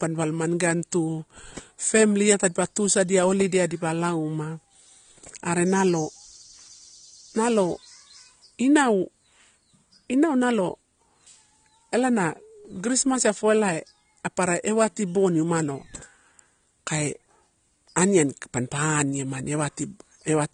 mamplama igaini tu family iai tusadia holiday depapaula, are nalo, nalo inau, inau nalo ela na girimasia poa ela, elae apara ewati boni kai aniani pampa aniemana kaina ewati ewati